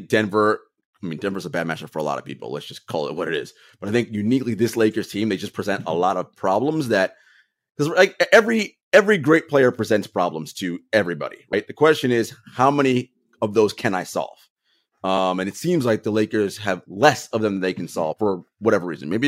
Denver I mean, Denver's a bad matchup for a lot of people. Let's just call it what it is. But I think uniquely this Lakers team, they just present a lot of problems that because like every every great player presents problems to everybody, right? The question is how many of those can I solve? Um, and it seems like the Lakers have less of them than they can solve for whatever reason. Maybe